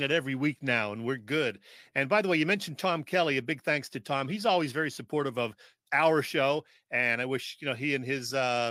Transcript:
it every week now, and we're good. And by the way, you mentioned Tom Kelly. A big thanks to Tom. He's always very supportive of our show. And I wish, you know, he and his uh,